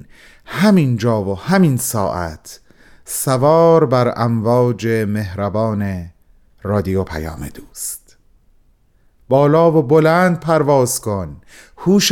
همین جا و همین ساعت سوار بر امواج مهربان رادیو پیام دوست بالا و بلند پرواز کن هوشنگ